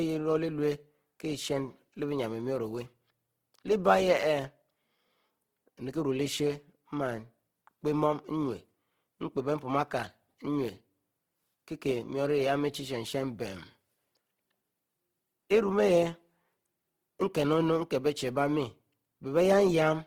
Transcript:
ayie elolewu kishan lebinyimamori òwue lebiyie. emrik erio-lesha. ema be pume bikika emwn kiker moue ayie me ayie me echue sharasha b`meyi, erom ayie ekoriomah emkibe bèche abime_bebiyamyam